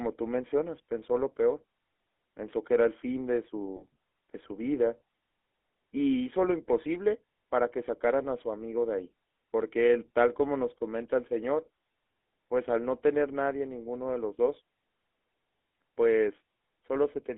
como tú mencionas, pensó lo peor, pensó que era el fin de su, de su vida y hizo lo imposible para que sacaran a su amigo de ahí, porque él, tal como nos comenta el Señor, pues al no tener nadie, ninguno de los dos, pues solo se